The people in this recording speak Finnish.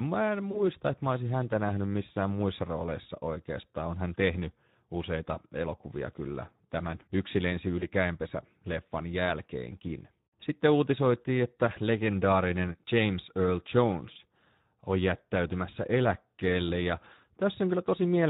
Mä en muista, että mä olisin häntä nähnyt missään muissa rooleissa oikeastaan. On hän tehnyt useita elokuvia kyllä tämän Yksi lensi yli käänpesä leffan jälkeenkin. Sitten uutisoitiin, että legendaarinen James Earl Jones on jättäytymässä eläkkeelle ja tässä on kyllä tosi